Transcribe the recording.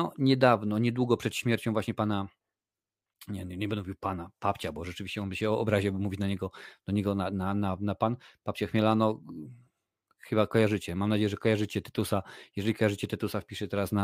niedawno, niedługo przed śmiercią właśnie pana nie, nie, nie będę mówił pana, papcia, bo rzeczywiście on by się obraził, by mówić na niego, do niego na, na, na, na pan. Papcia Chmielano, chyba kojarzycie, mam nadzieję, że kojarzycie Tytusa. Jeżeli kojarzycie Tytusa, wpiszę teraz na,